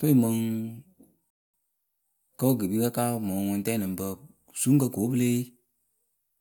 mǝŋ kǝ́ wǝ ke kpii kaka mǝŋ ŋʊŋtɛ lǝŋ pǝ kusuŋkǝ ko wǝ́ pǝ lée yee.